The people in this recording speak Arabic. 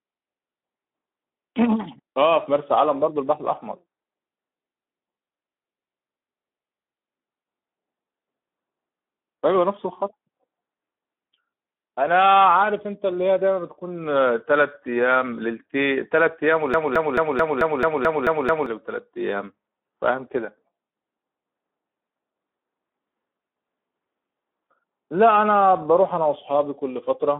اه في مرسى علم برضو البحر الاحمر ايوه نفس الخط انا عارف انت اللي هي دايما بتكون آه، تلات ايام ليلتين تلات ايام ليالي وتلات ايام فاهم كده لا انا بروح انا واصحابي كل فتره